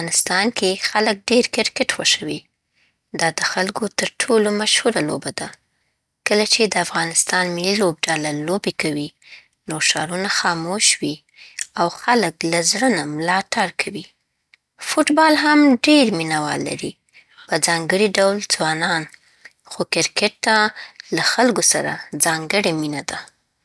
افغانستان کې خلک ډېر کرکټ خوښوي. دا د خلکو تر ټولو مشهوره لوبه ده کله چې د افغانستان ملي لوبډله لوبې کوي، نو ښارونه خاموش وي، او خلک له زړه نه ملاتړ کوي. فوتبال هم ډېر مینوال لري، په ځانګړي ډول ځوانان، خو کرکټ ته له خلکو سره ځانګړې مینه ده.